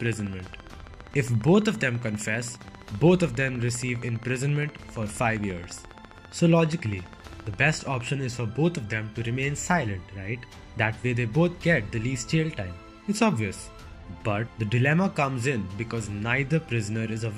imprisonment. If both of them confess, both of them receive imprisonment for 5 years. So logically, the best option is for both of them to remain silent, right? That way they both get the least jail time. It's obvious. But the dilemma comes in because neither prisoner is